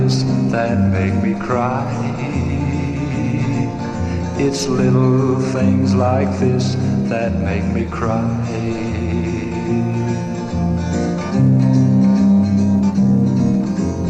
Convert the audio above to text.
this that make me cry. It's little things like this that make me cry.